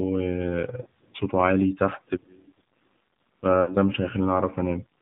وصوته عالي تحت،